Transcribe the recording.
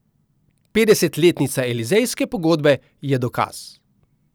Petdesetletnica elizejske pogodbe je dokaz.